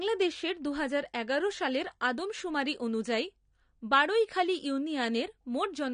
বাংলাদেশের দুহাজার এগারো সালের আদমশুমারী অনুযায়ী বাড়ৈখালী ইউনিয়নের মোট